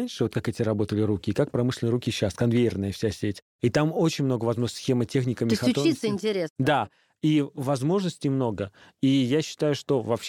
раньше, вот как эти работали руки, и как промышленные руки сейчас, конвейерная вся сеть. И там очень много, возможно, схема техника, То есть учиться интересно. Да, и возможностей много. И я считаю, что вообще